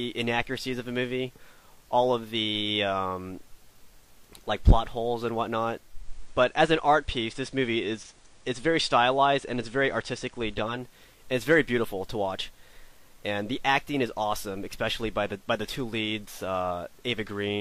inaccuracies of a movie, all of the um, like plot holes and whatnot. But as an art piece, this movie is it's very stylized and it's very artistically done. And it's very beautiful to watch, and the acting is awesome, especially by the by the two leads, uh, Eva Green